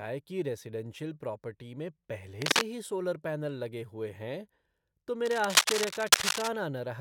किराये की residential property में पहले से ही सोलर पैनल लगे हुए हैं तो मेरे आश्चर्य का ठिकाना न